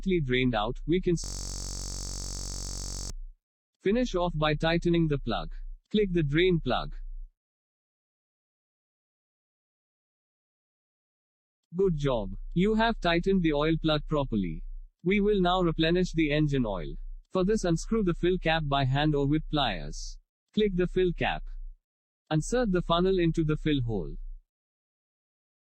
drained out, we can screw Finish off by tightening the plug. Click the drain plug. Good job. You have tightened the oil plug properly. We will now replenish the engine oil. For this unscrew the fill cap by hand or with pliers. Click the fill cap. Insert the funnel into the fill hole.